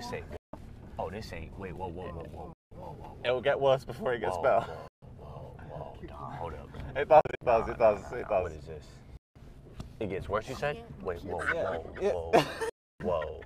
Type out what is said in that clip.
this ain't good. Oh, this ain't, wait, whoa, whoa, whoa, whoa, whoa, whoa. It will get worse before it gets Whoa, better. whoa, whoa, whoa, hold up. It does, it does, it does, it does. what is this? It gets worse, you said? Wait, whoa, Yeah. whoa, whoa,